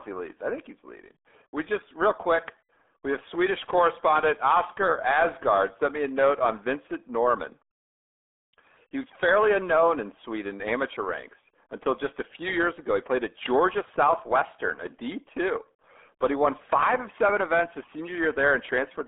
if he leads. I think he's leading. We just real quick we have Swedish correspondent Oscar Asgard sent me a note on Vincent Norrman. He was fairly unknown in Sweden amateur ranks until just a few years ago. He played at Georgia Southwestern, a D2, but he won five of seven events his senior year there and transferred